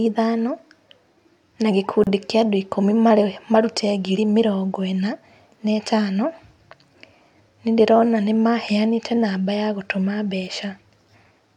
ithano, na gĩkundi kĩa andũ ĩkumi marĩ marute ngiri mĩrongo ĩna na ĩtano. Nĩndĩrona nĩmaheanĩte namba ya gũtũma mbeca.